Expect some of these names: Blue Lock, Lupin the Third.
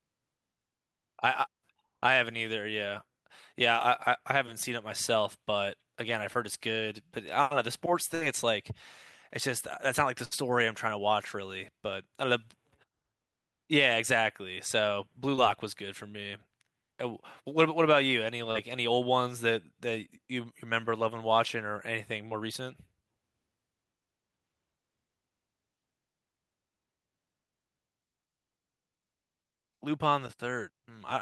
I, I I haven't either. Yeah, yeah, I I I haven't seen it myself, but again, I've heard it's good. But I don't know the sports thing. It's like it's just that's not like the story I'm trying to watch really. But I don't know. Yeah, exactly. So Blue Lock was good for me. Uh, What what about you? Any like any old ones that that you remember loving watching or anything more recent? Lupin the Third. Hmm, I I